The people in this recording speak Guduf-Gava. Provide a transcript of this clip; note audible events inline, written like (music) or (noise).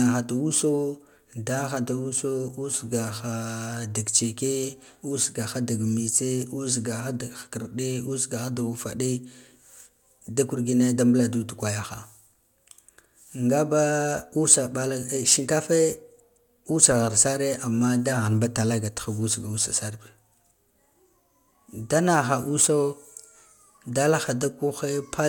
da uso daha da uso usgaha dik tseke usgaha dik mitse usgaha dik khikirde usgaha dik ufaɗe da kurgine da mɓuladil dugwayaha ngaba usa bal (hesitation) shinkafe usa ghii sare amma dagahu bata laga diha ga usga sarbiya danaha uso dalha da gughe